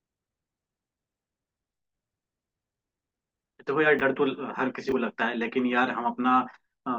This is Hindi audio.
देखो यार डर तो हर किसी को लगता है लेकिन यार हम अपना अ,